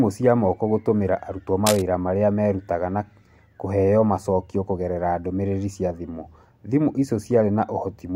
cia moko gũtũmĩra arutwo mawĩra marĩa merutaga na kũheo macokio kũgerera ndũmĩrĩri cia thimũ, thimũ icio ciarĩ na ũhoti